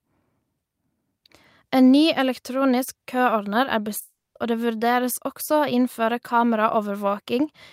En ny elektronisk køordner er bestilt, og det vurderes også å innføre kameraovervåking